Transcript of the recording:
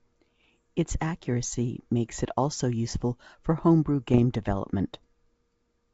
Its accuracy makes it also useful for homebrew game development.